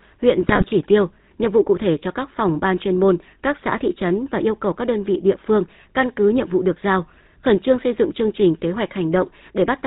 huyện giao chỉ tiêu, nhiệm vụ cụ thể cho các phòng ban chuyên môn, các xã thị trấn và yêu cầu các đơn vị địa phương căn cứ nhiệm vụ được giao, khẩn trương xây dựng chương trình kế hoạch hành động để bắt